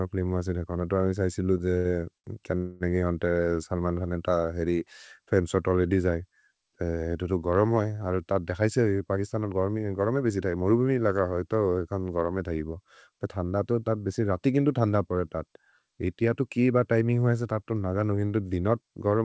फिल्म् मजिन्, एकोन् तो अमि सैसि लुजे, क्यने गेअन्ते सल्मन् खनर् त हेरि फ्रमे शोत् ओले दि जये। एतो तो गरोम् होइ। अरु तत् देखैसे पकिस्तन तो गरोमे बेसि थगे। मोरु भुमि लग होइ तो एकोन् गरोमे थगे बो। तत् बेसि रति किन्तु थन्द परे तत्। एतिय तु किये ब तिमिन्ग् होइ असे तत् तो नगनो, किन्तु दिनत् गरोम्